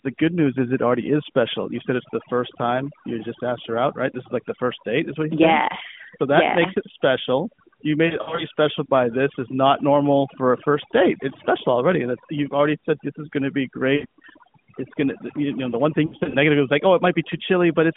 the good news is it already is special. You said it's the first time you just asked her out, right? This is like the first date, is what you said. Yeah. So that yeah. makes it special you made it already special by this is not normal for a first date. It's special already, and that's you've already said this is going to be great it's gonna you know the one thing you said negative was like oh it might be too chilly but it's